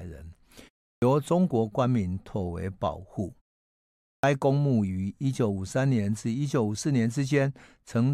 人，由中国官民妥为保护。该公墓于一九五三年至一九五四年之间，曾